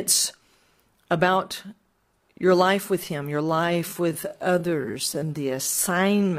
it's about your life with Him, your life with others, and the assignment